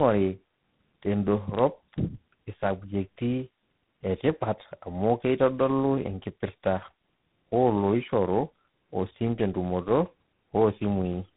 Neing'ori tendorop isabjekti etipat amu keitodolu enkipirta olooishoru osim tentumoto oosimui